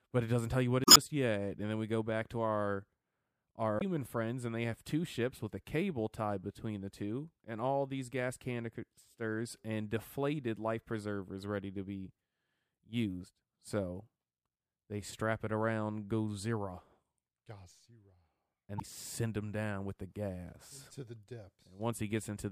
but it doesn't tell you what just yet. And then we go back to our our human friends and they have two ships with a cable tied between the two and all these gas canisters and deflated life preservers ready to be used. So they strap it around Gozira. Gozira and send him down with the gas to the depths. And once he gets into